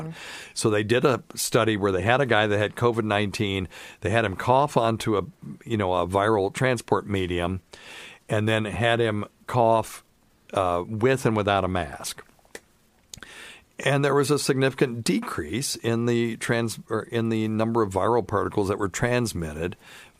Mm-hmm. So they did a study where they had a guy that had COVID nineteen. They had him cough onto a you know a viral transport medium, and then had him cough uh, with and without a mask and there was a significant decrease in the trans in the number of viral particles that were transmitted